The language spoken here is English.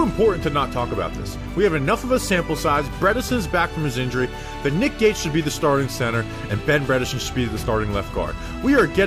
important to not talk about this. We have enough of a sample size. Bredeson's back from his injury. That Nick Gates should be the starting center, and Ben Bredesen should be the starting left guard. We are getting